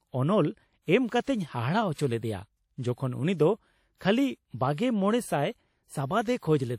ᱚᱱᱚᱞ ᱮᱢ ᱠᱟᱛᱮᱧ ᱦᱟᱦᱟᱲᱟᱜ ᱦᱚᱪᱚ ᱞᱮᱫᱮᱭᱟ ᱡᱚᱠᱷᱚᱱ ᱩᱱᱤᱫᱚ ᱠᱷᱟᱹᱞᱤ ᱒᱕᱐᱐ ᱥᱟᱵᱟᱫ ᱮ ᱠᱷᱚᱡ